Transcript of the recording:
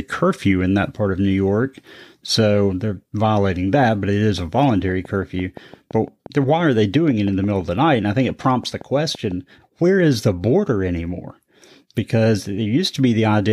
curfew in that part of New York, so they're violating that, but it is a voluntary curfew. But why are they doing it in the middle of the night? And I think it prompts the question: Where is the border anymore? because there used to be the idea